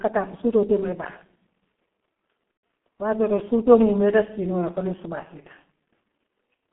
ika taa fo suutoo yee bara watoo doo suutoo muume ite siinoola ko niŋ subaa siita